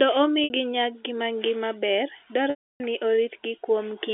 omi ginyag ngimagi maber, dwarore ni oritgi kuom